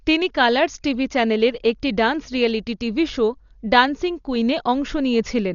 তিনি Colors TV চ্যানেলের একটি dance reality TV show dancing কুইনে অংশ নিয়েছিলেন।